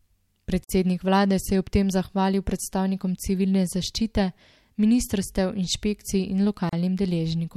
Predsednik vlade se je ob tem zahvalil predstavnikom civilne zaščite, ministrstev, inšpekcij in lokalnim deležnikom.